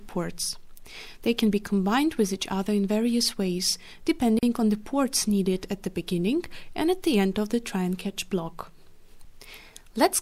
ports. They can be combined with each other in various ways, depending on the ports needed at the beginning and at the end of the try and catch block. Let's